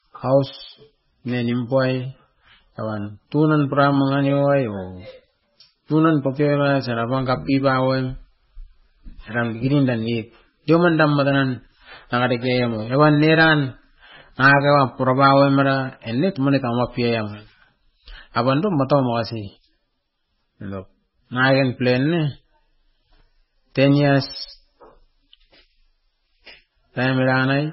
Aus ne nimpuai apan tunan pura mangi nip waio, tunan kopiara ois era pan kap pipa wan. Eran dikidiki danit deuman dan mata nan nanga deke noa, evan oiran nanga kevap pura paua mara ennit muni taumap pian. Apan dum matau makasi, eva top nanga kain plan ne, ten years plan uran oi